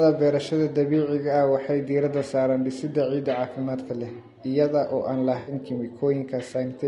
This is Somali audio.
beerashada dabiiciga ah waxay diiradda saaraan dhisidda ciidda caafimaadka leh iyada oo aan lahayn kiimikooyinka synthetic.